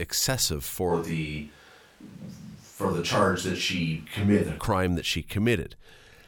excessive for the for the charge that she committed, the crime that she committed.